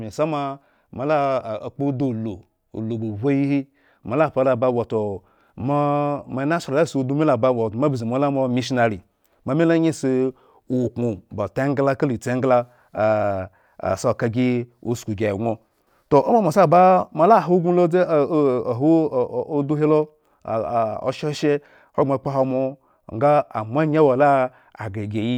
engla asi ka gi usku gi egŋo. Toh omba moasi aba moala hadu aha ahee ohh udu hilo oshe hogbre kpo hwo amo ŋga amo angyi wo ala anghre igeyi,